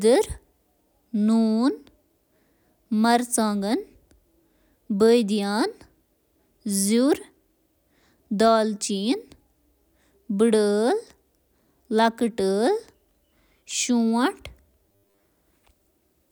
Kenny مرٕچ تہٕ asafoetida.